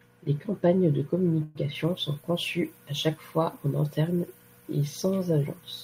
Les campagnes de communication sont conçues à chaque fois en interne et sans agence.